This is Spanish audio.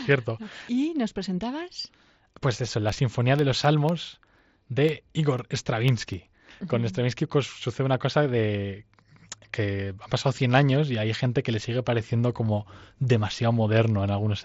cierto. ¿Y nos presentabas? Pues eso, la Sinfonía de los Salmos de Igor Stravinsky. Con Stravinsky pues, sucede una cosa de que han pasado 100 años y hay gente que le sigue pareciendo como demasiado moderno en algunos